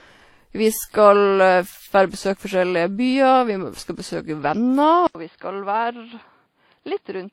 Vi skal fær og besøke forskjellige byer, vi må skal besøke venner og vi skal være litt rundt